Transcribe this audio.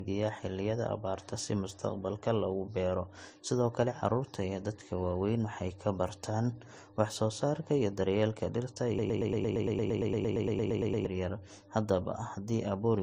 keydiyaa xilliyada abaarta si mustaqbalka loogu beero. Sidoo kale, carruurta iyo dadka waaweyn waxay ku bartaan wax-soo-saarka iyo daryeelka dhirta yaryar. Haddaba haddii abuur